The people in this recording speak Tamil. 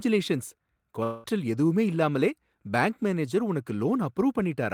கன்கிராஜுலேஷன்ஸ்! கொலாட்ரல் எதுவும் இல்லாமலே பேங்க் மேனேஜர் உனக்கு லோன் அப்ரூவ் பண்ணிட்டாரா?